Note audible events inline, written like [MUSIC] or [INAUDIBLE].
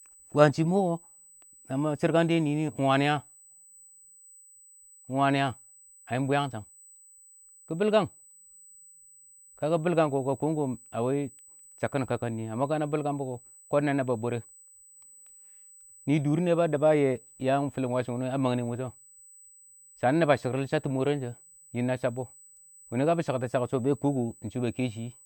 kwaan shɪ mɔ kɔ namɪ shɪrkang dɔ yɛ nɪnɪ kɔ, ɪng wa nɪ a? ɪng wa ni a? Aɪ ɪng bwɪyangshang, kɪ bɪlkang, ka kɪ bɪlkan kɔ ka kom kɔ a wɪ shakkɪn kaka, ka na bɪlkang bʊ kɔ na nab a bʊrɛ, nɪ dʊr nɪyɛ ba dɛb a yɛ yam fɪlɪn wash wɛ a mang nɪ wʊshɔ, shanɪ nɪbɔ shɪnrɪl dɪ shabtɔ [UNINTELLIGIBLE] sha na shaabbɔ, wʊnɪ ka bɪ shaktɛ shak ɪng shɔ bɛ a kɔ, sha sha shɪn